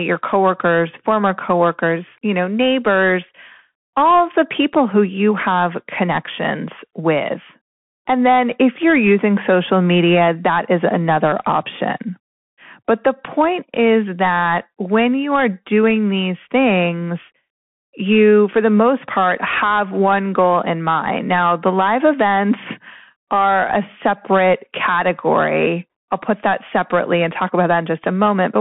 your coworkers, former coworkers, you know, neighbors, all of the people who you have connections with. And then if you're using social media, that is another option. But the point is that when you are doing these things, you, for the most part, have one goal in mind. Now, the live events are a separate category. I'll put that separately and talk about that in just a moment. But